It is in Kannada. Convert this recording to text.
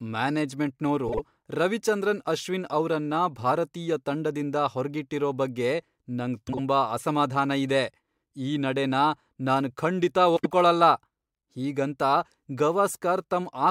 ಮ್ಯಾನೇಜ್ಮೆಂಟ್ನೋರು ರವಿಚಂದ್ರನ್ ಅಶ್ವಿನ್ ಅವ್ರನ್ನ ಭಾರತೀಯ ತಂಡದಿಂದ ಹೊರ್ಗಿಟ್ಟಿರೋ ಬಗ್ಗೆ ನಂಗ್ ತುಂಬಾ ಅಸಮಾಧಾನ ಇದೆ. ಈ ನಡೆನ ನಾನ್ ಖಂಡಿತ ಒಪ್ಕೊಳಲ್ಲ. ಹೀಗಂತ ಗವಾಸ್ಕರ್ ತಮ್ಮ್